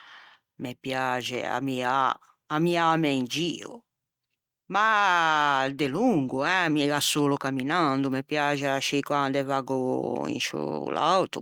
me piaxe ammiâ, ammiâme in gio, ma delongo eh miga solo camminando me piaxe ascì quande vaggo in sce l'autobo,